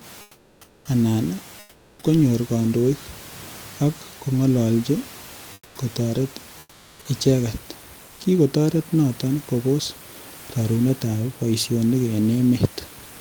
anan konyor kandoik ak kong'olochi kotoret icheket kikotoret noton kobos rarunetab boisionik en emet.